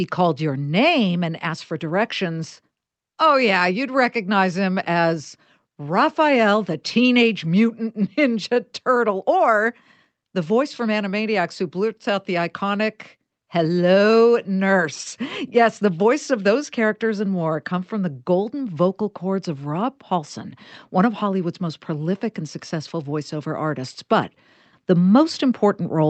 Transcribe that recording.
he called your name and asked for directions, oh, yeah, you'd recognize him as Raphael, the Teenage Mutant Ninja Turtle, or the voice from Animaniacs who blurts out the iconic, Hello, Nurse. Yes, the voice of those characters and more come from the golden vocal cords of Rob Paulsen, one of Hollywood's most prolific and successful voiceover artists. But the most important role